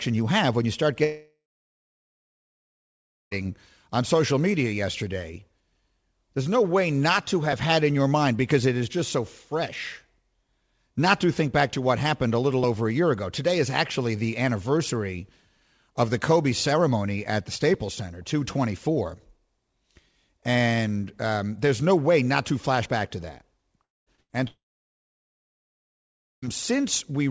you have when you start getting circulating on social media yesterday, there's no way not to have had in your mind because it is just so fresh. Not to think back to what happened a little over a year ago. Today is actually the anniversary of the Kobe ceremony at the Staples Center, 224. And um, there's no way not to flash back to that. And since we